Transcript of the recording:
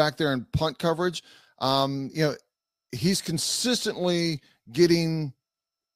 back there in punt coverage. Um, you know, he's consistently getting